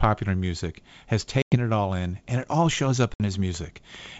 popular music, has taken it all in, and it all shows up in his music.